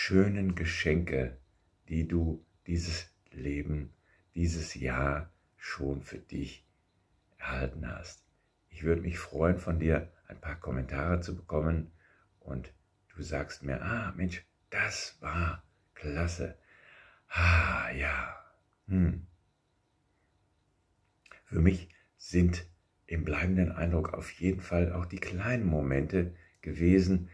schönen Geschenke, die du dieses Leben, dieses Jahr schon für dich ich würde mich freuen, von dir ein paar Kommentare zu bekommen und du sagst mir, ah Mensch, das war klasse. Ah ja. Hm. Für mich sind im bleibenden Eindruck auf jeden Fall auch die kleinen Momente gewesen,